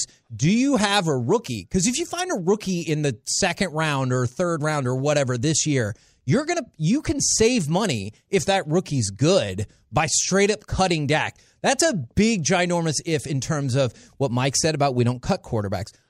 do you have a rookie? Because if you find a rookie in the second round or third round or whatever this year, you're gonna you can save money if that rookie's good by straight up cutting Dak. That's a big, ginormous if in terms of what Mike said about we don't cut quarterbacks.